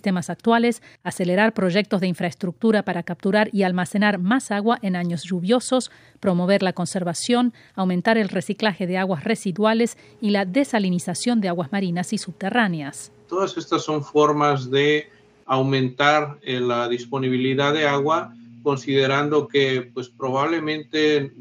sistemas actuales, acelerar proyectos de infraestructura para capturar y almacenar más agua en años lluviosos, promover la conservación, aumentar el reciclaje de aguas residuales y la desalinización de aguas marinas y subterráneas. Todas estas son formas de aumentar eh, la disponibilidad de agua considerando que pues probablemente